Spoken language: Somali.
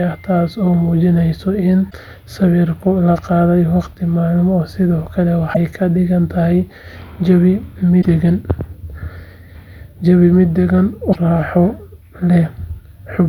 ah taasoo muujinaysa in sawirkan la qaaday waqti maalinnimo sidoo kale waxay ka dhigaysaa jawiga mid deggan raaxo lehxubnaha